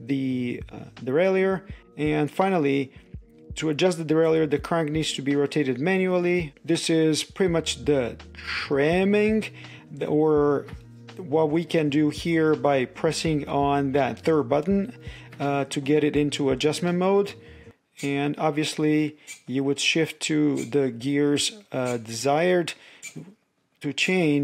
the uh, derailleur. And finally, to adjust the derailleur, the crank needs to be rotated manually. This is pretty much the trimming or what we can do here by pressing on that third button uh, to get it into adjustment mode and obviously you would shift to the gears uh, desired to change